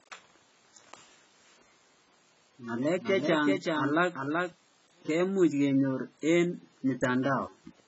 Ngalek chechang alak kemuch kenyor en mitandao